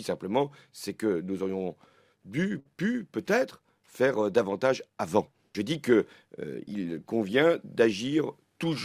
simplement, c'est que nous aurions dû, pu peut-être faire davantage avant. Je dis qu'il convient d'agir